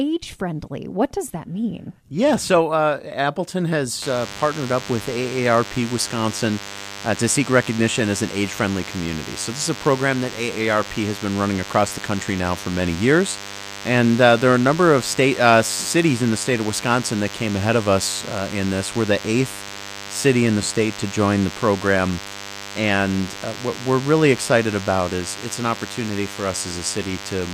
age friendly. What does that mean? Yeah, so uh, Appleton has uh, partnered up with AARP Wisconsin uh, to seek recognition as an age friendly community. So, this is a program that AARP has been running across the country now for many years. And uh, there are a number of state uh, cities in the state of Wisconsin that came ahead of us uh, in this. We're the eighth city and the state to join the program. And uh, what we're really excited about is it's an opportunity for us as a city to